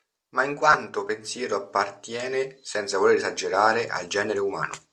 Ma in quanto pensiero appartiene, senza voler esagerare, al genere umano.